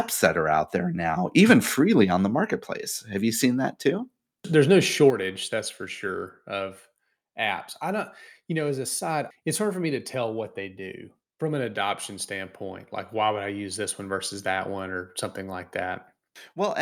apps that are out there now, even freely on the marketplace. Have you seen that too? There's no shortage, that's for sure, of apps. I don't, you know, as a side, it's hard for me to tell what they do from an adoption standpoint like why would i use this one versus that one or something like that well